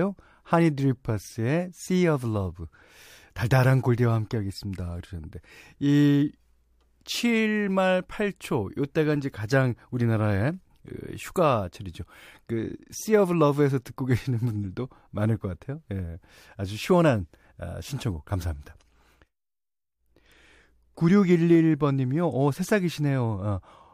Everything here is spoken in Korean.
하니 드리퍼스의 Sea of Love. 달달한 골디와 함께 하겠습니다. 그러셨는데. 이 7말 8초, 요때가 이제 가장 우리나라의 그 휴가철이죠. 그, Sea of Love에서 듣고 계시는 분들도 많을 것 같아요. 예. 아주 시원한 아, 신청곡. 감사합니다. 9611번님이요. 어, 새싹이시네요. 어,